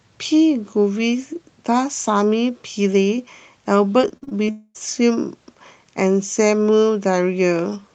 P Govindasamy Pillai Albert Winsemius and Samuel Dyer